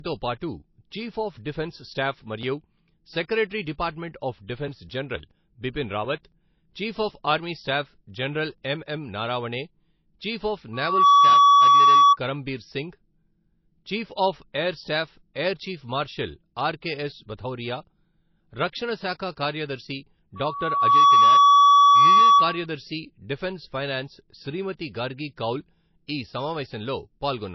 పాటు chief of defence staff మరియు secretary department of defence general Bipin Rawat, chief of army staff general MM Naravane, chief of naval staff admiral Karambir Singh, chief of air staff air chief marshal RKS Bhadauria, రక్షణ శాఖ కార్యదర్శి doctor Ajay Kumar మియు కార్యదర్శి defence finance Shrimati Gargi Kaul ఈ సమావేశంలో పాల్గొన్నారు.